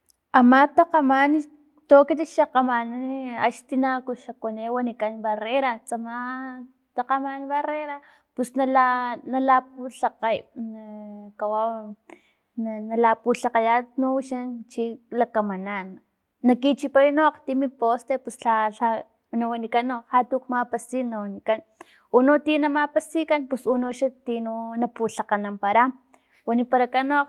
Ama takgaman toekiti xa kgamanan axni tinaku xa kuani wanikan barrera tsama takgaman barrera pus nala- nala putlakgay na kawau na- nalaputlakgaya wixan chi lakamanan na kichipay no akgtimi poste pus lha- lha na wanikana no lhatukmapasin no na wanikan uno tino na mapasikan pus unoxan ti na kawau na putlakgananpara waniparakan no